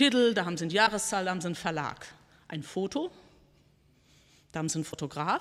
Titel, da haben Sie eine Jahreszahl, da haben Sie einen Verlag. Ein Foto, da haben Sie einen Fotograf,